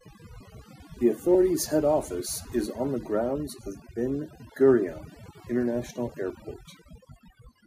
The authority's head office is on the grounds of Ben Gurion International Airport.